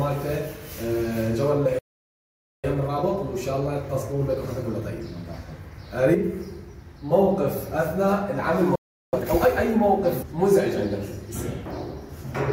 مالته آه، جوا يم الرابط وان شاء الله تتصلون بدقتكم كله طيب. اريد موقف اثناء العمل مالتك او اي اي موقف مزعج عندك